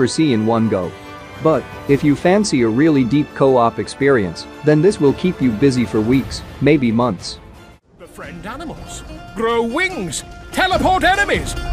see in one go. But, if you fancy a really deep co-op experience, then this will keep you busy for weeks, maybe months. Befriend animals, grow wings, teleport enemies